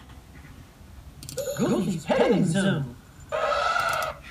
Goofy's Petting Zoo.